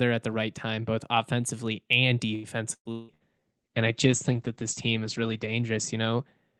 at the right time, both offensively and defensively. And I just think that this team is really dangerous. You know,